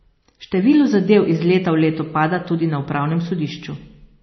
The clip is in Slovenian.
Število zadev iz leta v leto pada tudi na upravnem sodišču.